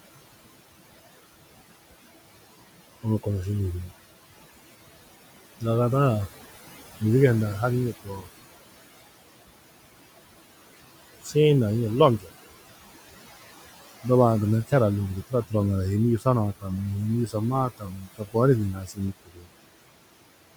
kunu kunu šiĩ yûduri. Dazagada-ã mîzige hundã hadîe koo šiĩ naîe lomnjunú. Doba-ã gunna čera lûnduri, turo turo ŋa du, hîmmi yusonuu-ã tammũú, hîmmi yusomaa-ã tammũu, to koo di gunna šiĩ yûturi.